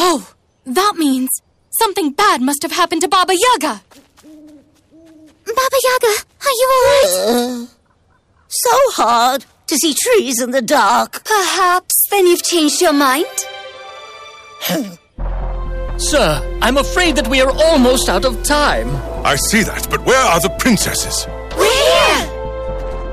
Oh, that means something bad must have happened to Baba Yaga. Baba Yaga, are you all right? so hard to see trees in the dark. Perhaps then you've changed your mind? Sir, I'm afraid that we are almost out of time. I see that, but where are the princesses?